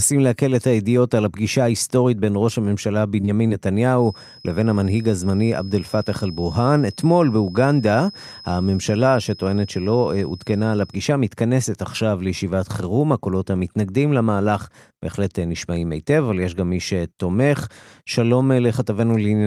להקל את הידיעות על הפגישה ההיסטורית בין ראש הממשלה בנימין נתניהו לבין המנהיג הזמני עבד אל פתח אל בוהאן אתמול באוגנדה, הממשלה שטוענת שלא אה, עודכנה על הפגישה מתכנסת עכשיו לישיבת חירום. הקולות המתנגדים למהלך בהחלט אה, נשמעים היטב, אבל יש גם מי שתומך. שלום אה, לכתבנו לענייני